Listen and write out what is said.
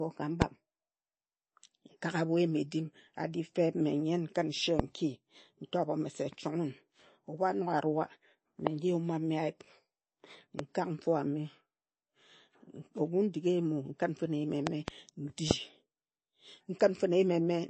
abho ka mbam. Nkhak abho eyim edim, adi feb, mme nyen nkhin nse nki, nto abho me se chong wun. Ebhu anog arua, mme nji yume ame ayip, nkak mfo ame, ebhu ndig-eyim o, nkhin fine eyim eme ndinkhin fine eyim eme